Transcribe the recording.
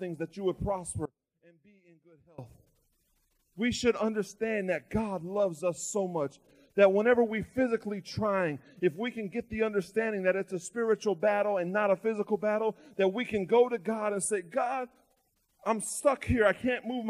things that you would prosper health. We should understand that God loves us so much that whenever we physically trying, if we can get the understanding that it's a spiritual battle and not a physical battle, that we can go to God and say, God, I'm stuck here. I can't move